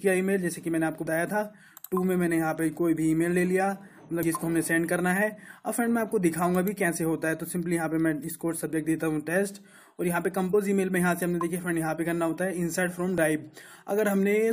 किया ईमेल जैसे कि मैंने आपको बताया था टू में मैंने यहाँ पे कोई भी ईमेल ले लिया मतलब जिसको हमने सेंड करना है अब फ्रेंड मैं आपको दिखाऊंगा भी कैसे होता है तो सिंपली यहाँ पे मैं इसको सब्जेक्ट देता हूँ टेस्ट और यहाँ पे कंपोज ईमेल में यहाँ से हमने देखिए फ्रेंड यहाँ पे करना होता है इंसर्ट फ्रॉम ड्राइव अगर हमने